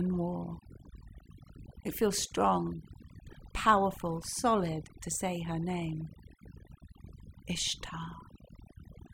and war. It feels strong, powerful, solid to say her name. Ishtar.